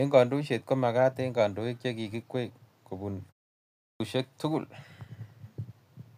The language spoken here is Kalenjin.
Eng' kandoiset ko magat eng' kandoik che kikwei kobunu kotushek tugul